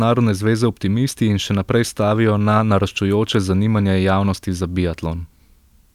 mednarodne zveze optimisti in še naprej stavijo na naraščajoče zanimanje javnosti za biatlon.